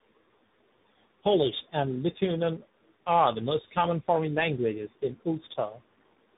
Polish and Lithuanian are the most common foreign languages in Ulster.